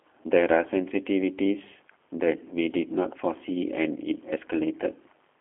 there are sensitivities that we did not foresee and IT escalated